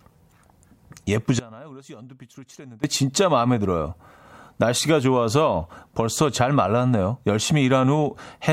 예쁘잖아요. 그래서 연두빛으로 칠했는데 진짜 마음에 들어요. 날씨가 좋아서 벌써 잘 말랐네요. 열심히 일한 후